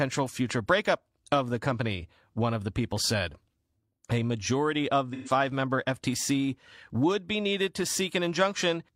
potential future breakup of the company, one of the people said. A majority of the five member FTC would be needed to seek an injunction,